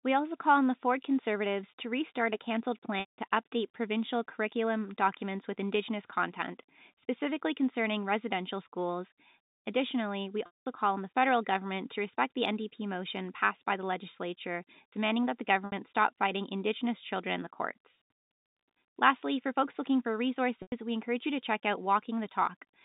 We also call on the Ford Conservatives to restart a canceled plan to update provincial curriculum documents with Indigenous content, specifically concerning residential schools. Additionally, we also call on the federal government to respect the NDP motion passed by the legislature demanding that the government stop fighting Indigenous children in the courts. Lastly, for folks looking for resources, we encourage you to check out Walking the Talk,